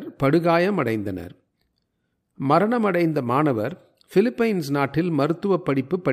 படுகாயமடைந்தனர் மரணமடைந்த மாணவர் பிலிப்பைன்ஸ் நாட்டில் மருத்துவ படிப்பு